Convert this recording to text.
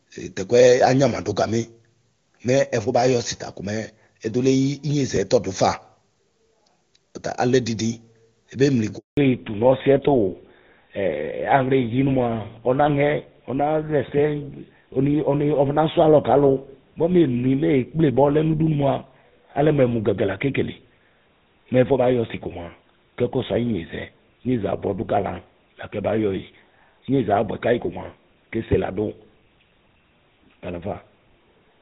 tɛkuɛ anyamadu kami. Mɛ ɛfo bayɔsi ta komɛɛ ɛduleyi inyeʒɛ tɔdufa ɔtala alɛ didi. Ebemiko keetu nɔsiɛ tu ee aɣlɛ eyi numna ɔna ŋɛ ɔna ɣɛsɛ ɔne one ɔfɔna sualɔ kalu bua meemli mee kple balɛ nuduma, malɛ mɛmugɣgɣ la kekele. Meƒɔ bayɔsi komua, kɛkɔsʋ ayinyeʒɛ. Inyeʒɣabʋɛ duka la nekabayɔyi. Inyeʒa abʋɛ kayi komua keseladu talaƒa.